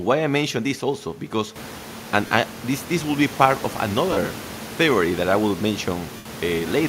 why I mention this also because, and I, this this will be part of another theory that I will mention uh, later